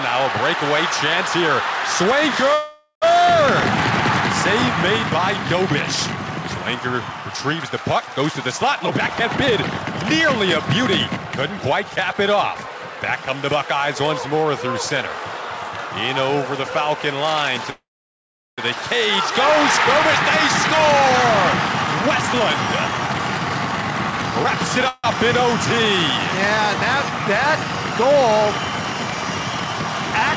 Now a breakaway chance here. Swankler! Save made by Dobeš. Swankler retrieves the puck, goes to the slot, little backhand bid. Nearly a beauty. Couldn't quite cap it off. Back come the Buckeyes once more through center. In over the Falcon line the cage. Goes Dobeš, they score! Westlund wraps it up in OT. Yeah, that that goal